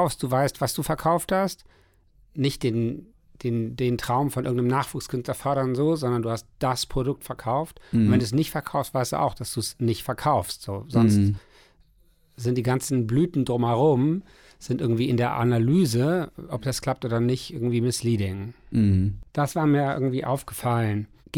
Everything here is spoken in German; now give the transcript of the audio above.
du weißt, was du verkauft hast, nicht den, den, den Traum von irgendeinem Nachwuchskünstler fördern so, sondern du hast das Produkt verkauft. Mhm. Und wenn du es nicht verkaufst, weißt du auch, dass du es nicht verkaufst. So. Sonst mhm. sind die ganzen Blüten drumherum, sind irgendwie in der Analyse, ob das klappt oder nicht, irgendwie misleading. Mhm. Das war mir irgendwie aufgefallen.